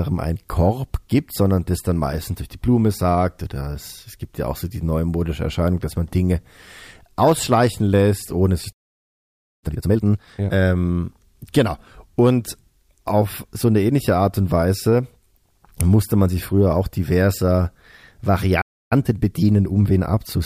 einen Korb gibt, sondern das dann meistens durch die Blume sagt. Oder es, es gibt ja auch so die neumodische Erscheinung, dass man Dinge ausschleichen lässt, ohne sich dann wieder zu melden. Ja. Ähm, genau. Und auf so eine ähnliche Art und Weise musste man sich früher auch diverser Varianten bedienen, um wen